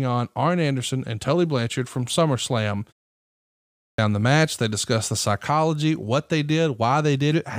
on Arn Anderson and Tully Blanchard from SummerSlam. down the match. They discussed the psychology, what they did, why they did it,